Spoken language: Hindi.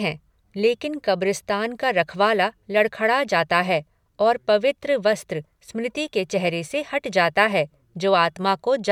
हैं, लेकिन कब्रिस्तान का रखवाला लड़खड़ा जाता है और पवित्र वस्त्र स्मृति के चेहरे से हट जाता है, जो आत्मा को